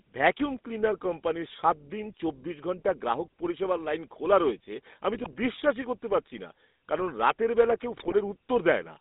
Vacuum cleaner কোম্পানির সাত দিন চব্বিশ ঘণ্টা গ্রাহক পরিষেবার লাইন খোলা রয়েছে আমি তো বিশ্বাসই করতে পারছি না, কারণ রাতের বেলা কেউ ফোনের উত্তর দেয় না!